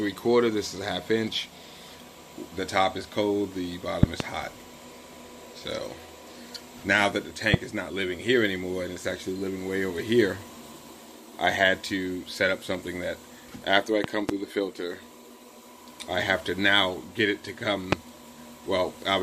quarter this is a half inch the top is cold the bottom is hot so now that the tank is not living here anymore and it's actually living way over here I had to set up something that after I come through the filter I have to now get it to come well,